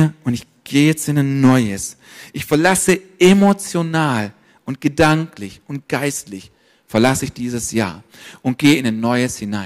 und ich gehe jetzt in ein neues. Ich verlasse emotional und gedanklich und geistlich, verlasse ich dieses Jahr und gehe in ein neues hinein.